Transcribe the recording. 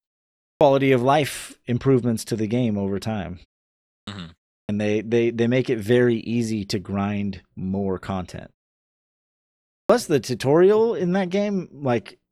quality of life improvements to the game over time mm-hmm. and they they they make it very easy to grind more content Plus the tutorial in that game, like